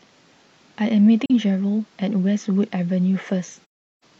I am meeting Jerold at Westwood Avenue first